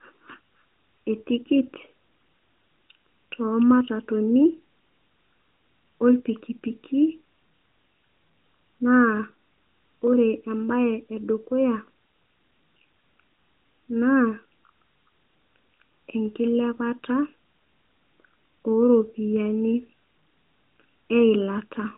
e tikit too matatuni, ortukutuki, naa ore embae edukuya naa enkilepata oo iropiyiani eilata.